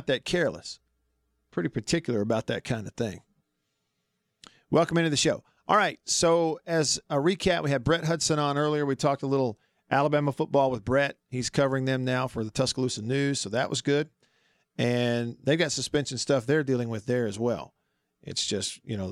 that careless, pretty particular about that kind of thing. Welcome into the show. All right. So, as a recap, we had Brett Hudson on earlier. We talked a little Alabama football with Brett. He's covering them now for the Tuscaloosa News. So, that was good. And they've got suspension stuff they're dealing with there as well. It's just, you know,